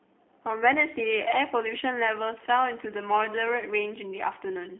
on Wednesday air pollution levels fell into the moderate range in the afternoon